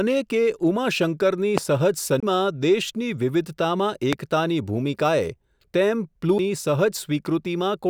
બને કે ઉમાશંકરની સહજ સંનિધિમાં દેશની વિવિધતામાં એકતાની ભૂમિકાએ, તેમ પ્લુરલ ઓળખની સહજ સ્વીકૃતિમાં